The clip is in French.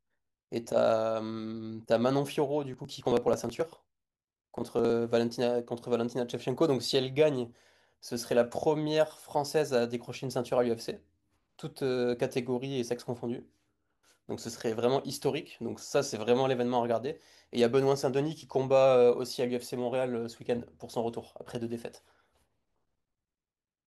et t'as hum, t'as Manon Fiorot, du coup, qui combat pour la ceinture. contre euh, Valentina, contre Valentina Shevchenko. Donc si elle gagne, ce serait la première Française à décrocher une ceinture à l'UFC, toutes euh, catégories et sexes confondus. Donc ce serait vraiment historique. Donc ça, c'est vraiment l'événement à regarder. Et il y a Benoît Saint-Denis qui combat euh, aussi à l'UFC Montréal euh, ce week-end pour son retour, après deux défaites.